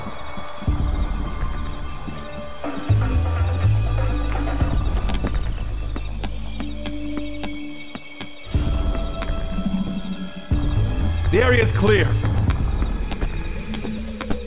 area is clear.